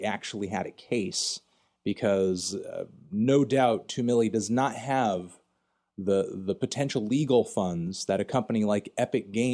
actually had a case, because uh, no doubt 2 Milly does not have the the potential legal funds that a company like Epic Games